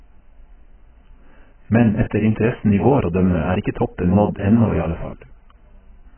Men etter interessen i vår å dømme er ikke toppen nådd ennå i alle fall.